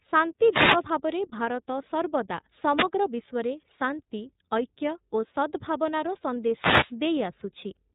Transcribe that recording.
ଶାନ୍ତି ଦୂତ ଭାବରେ ଭାରତ ସର୍ବଦା ସମଗ୍ର ବିଶ୍ୱରେ ଶାନ୍ତି, ଐକ୍ୟ ଓ ସଦ୍ଭାବନାର ସନ୍ଦେଶ ଦେଇଆସୁଛି ।